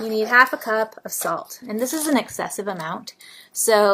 You need half a cup of salt, and this is an excessive amount. So